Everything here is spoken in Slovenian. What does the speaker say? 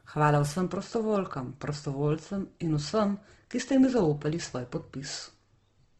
Hvala vsem prostovoljkam, prostovoljcem in vsem, ki ste mi zaupali svoj podpis!